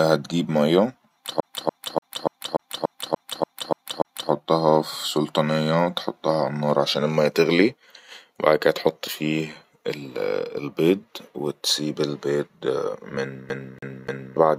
هتجيب ميه تحطها في سلطانية تحطها عالنار عشان المايه تغلي وبعدك هتحط فيه البيض وتسيب البيض من سبع